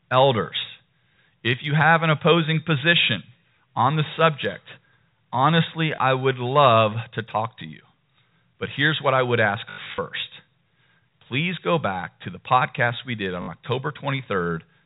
elders. If you have an opposing position on the subject, honestly, I would love to talk to you. But here's what I would ask first please go back to the podcast we did on October 23rd